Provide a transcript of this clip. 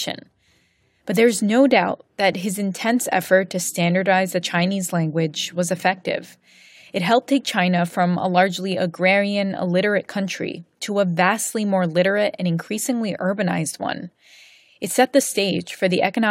But there's no doubt that his intense effort to standardize the Chinese language was effective. It helped take China from a largely agrarian, illiterate country to a vastly more literate and increasingly urbanized one. It set the stage for the economic